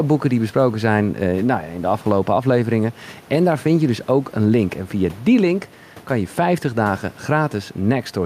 boeken die besproken zijn eh, nou, in de afgelopen afleveringen. En daar vind je dus ook een link. En via die link kan je 50 dagen gratis Next Story